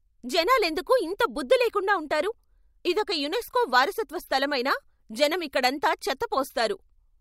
జనాలెందుకు ఇంత బుద్ధి లేకుండా ఉంటారు? ఇదొక యునెస్కో వారసత్వ స్థలం అయినా జనం ఇక్కడంతా చెత్త పోస్తారు.